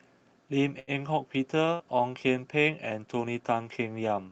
Lim Eng Hock Peter Ong Kian Peng and Tony Tan Keng Yam